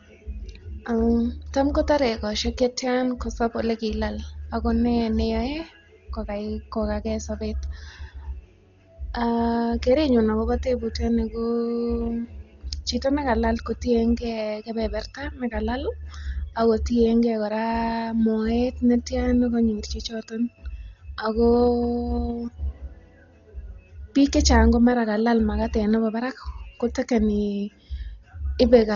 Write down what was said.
taam kotore egosyeek chetian kosob olegilaal, ago nee neyoe kogagee sobeet. um aaah kerenyuun ak kobo tebutyo ni kotiyengee kebeberta negalalh iih ak kotiyengee koraa moeet netyaan neganyoor chichoton agooo biik chechang komara kalaal magateet nebo barak kotekeni, ibe